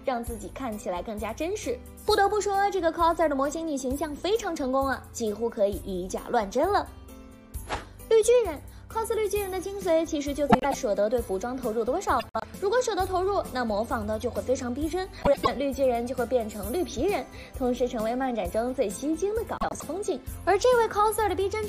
让自己看起来更加真实。不得不说，这个 coser 的魔星女形象非。非常成功啊，几乎可以以假乱真了。绿巨人 cos 绿巨人的精髓其实就在于舍得对服装投入多少了。如果舍得投入，那模仿的就会非常逼真，不然绿巨人就会变成绿皮人，同时成为漫展中最吸睛的搞笑风景。而这位 coser 的逼真